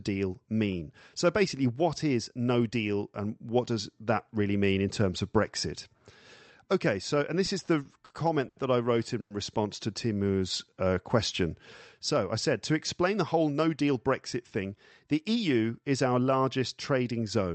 deal mean? So, basically, what is no deal and what does that really mean in terms of Brexit? Okay, so, and this is the comment that I wrote in response to Timur's uh, question. So I said, to explain the whole no deal Brexit thing, the EU is our largest trading zone.